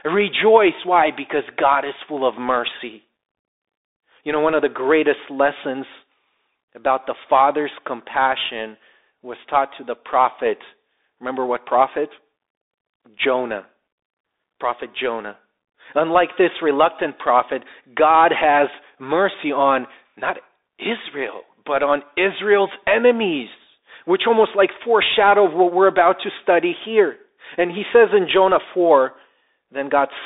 Rejoice. Why? Because God is full of mercy. You know, one of the greatest lessons about the Father's compassion was taught to the prophet. Remember what prophet? Jonah. Prophet Jonah. Unlike this reluctant prophet, God has mercy on not Israel, but on Israel's enemies, which almost like foreshadow what we're about to study here. And he says in Jonah 4, then God